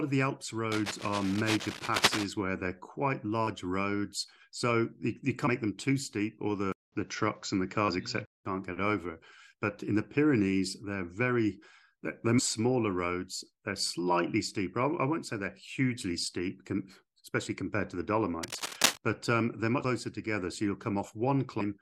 of the Alps roads are major passes where they're quite large roads, so you, you can't make them too steep, or the the trucks and the cars etc. Mm-hmm. can't get over. But in the Pyrenees, they're very they're, they're much smaller roads. They're slightly steeper. I, I won't say they're hugely steep, com- especially compared to the Dolomites, but um, they're much closer together. So you'll come off one climb